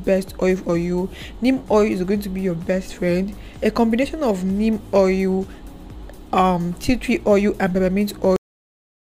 best oil for you neem oil is going to be your best friend a combination of neem oil um, tea tree oil and peppermint oil